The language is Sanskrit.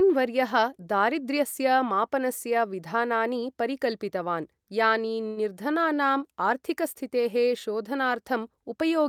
वर्यः दारिद्र्यस्य मापनस्य विधानानि परिकल्पितवान् यानि निर्धनानाम् आर्थिकस्थितेः शोधनार्थम् उपयोगीन्